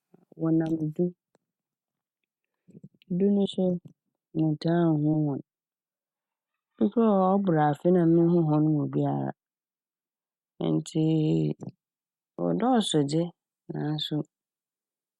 Wɔnam du. Du no so menntaa nnhu hɔn bi mpo wɔ hɔ ɔbor afe mpo na munnhu hɔn mu biara ntsii wɔdɔɔso dze naaso